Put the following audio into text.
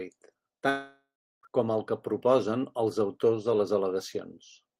vàlid, com el que proposen els autors de les al·legacions.